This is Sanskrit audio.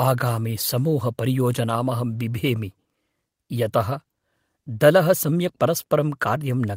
आगामिसमूहपरियोजनामहं बिभेमि यतः दलः सम्यक् परस्परं कार्यं न